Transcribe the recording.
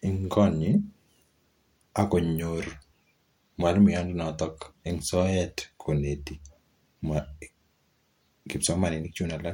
en konyi ak konyor mwalimuyanoto en soet koneti kipsomaninik chun alak